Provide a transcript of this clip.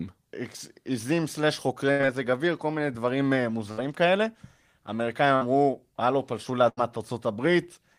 עיזים סלאש חוקרי מזג אוויר, כל מיני דברים אה, מוזרים כאלה. האמריקאים אמרו, הלו, פלשו לאדמת ארצות הברית,